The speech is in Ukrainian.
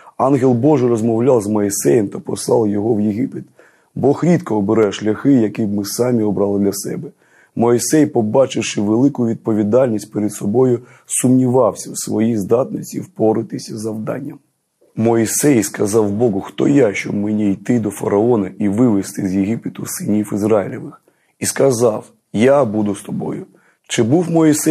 Ангел Божий розмовляв з Моїсеєм та послав його в Єгипет. Бог рідко обирає шляхи, які б ми самі обрали для себе. Моїсей, побачивши велику відповідальність перед собою, сумнівався в своїй здатності впоратися з завданням. Моїсей сказав Богу, хто я, щоб мені йти до фараона і вивести з Єгипету синів Ізраїлевих, і сказав: Я буду з тобою. Чи був Моїсей